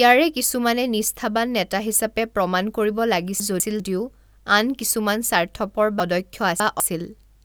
ইয়াৰে কিছুমানে নিষ্ঠাবান নেতা হিচাপে প্ৰমাণ কৰিব লাগিছিল যদিও আন কিছুমান স্বাৰ্থপৰ বা অদক্ষ আছিল।